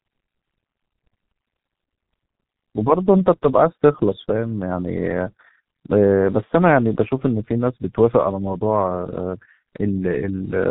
وبرضه أنت بتبقى عايز تخلص فاهم يعني آه، بس انا يعني بشوف ان في ناس بتوافق على موضوع آه، ال- ال-